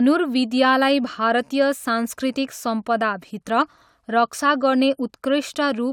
धनुर्विद्यालाई भारतीय सांस्कृतिक सम्पदाभित्र रक्षा गर्ने उत्कृष्ट